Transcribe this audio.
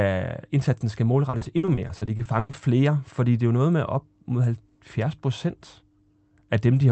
skal, indsatsen skal målrettes endnu mere, så de kan fange flere, fordi det er jo noget med op mod 70 procent af dem, de har